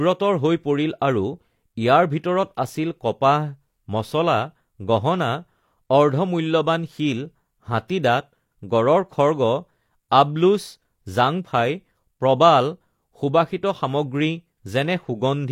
তীব্ৰতৰ হৈ পৰিল আৰু ইয়াৰ ভিতৰত আছিল কপাহ, মছলা, গহণা, অৰ্ধমূল্যবান শিল, হাতীদাঁত, গঁড়ৰ খৰ্গ, আবলুচ, জাংফাই, প্ৰবাল, সুবাসিত সামগ্ৰী যেনে সুগন্ধি